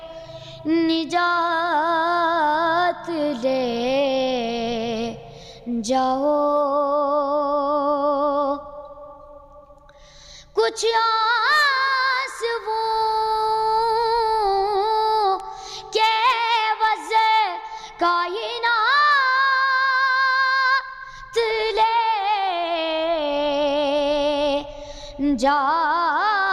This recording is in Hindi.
निजात दे जाओ कुछ आस वो के वज कायना ले जाओ